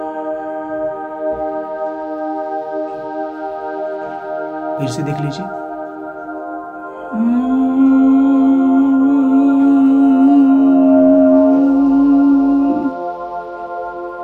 फिर से देख लीजिए hmm.